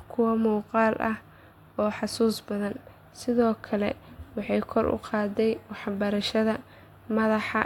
kuwo muuqaal ah oo xusuus badan. Sidoo kale waxay kor u qaadday waxbarashada madaxa